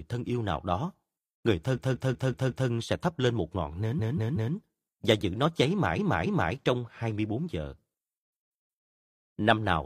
thân yêu nào đó, người thân sẽ thắp lên một ngọn nến và giữ nó cháy mãi trong 24 giờ. Năm nào